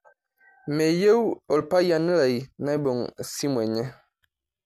Meyieu orpayan lai nabung esimu enye.